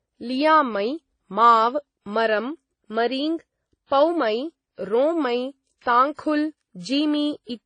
Liangmai, Mao, Maram, Maring, Poumai, Rongmei, Tangkhul, Jimmy